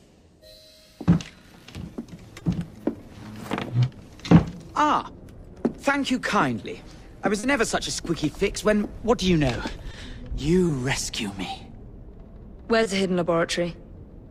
ah, thank you kindly. I was in ever such a squeaky fix when, what do you know? You rescue me. Where's the hidden laboratory?